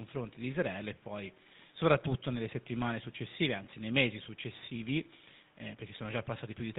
confronti di Israele e poi soprattutto nelle settimane successive, anzi nei mesi successivi, eh, perché sono già passati più di tre